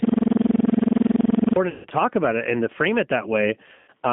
important talk about it and to frame it that way.